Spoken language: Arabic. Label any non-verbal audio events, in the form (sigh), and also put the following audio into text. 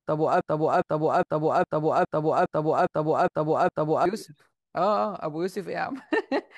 طب وابيو يوسف اه اه ابو يوسف ايه يا عم (laughs)